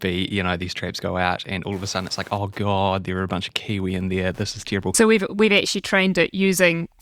be you know, these traps go out, and all of a sudden it's like, oh God, there are a bunch of kiwi in there. This is terrible. So we've, we've actually trained it using,